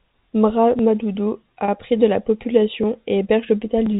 M'ramadoudou a pris de la population et héberge l'hôpital du